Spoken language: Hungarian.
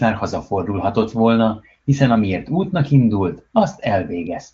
már hazafordulhatott volna, hiszen amiért útnak indult, azt elvégezte.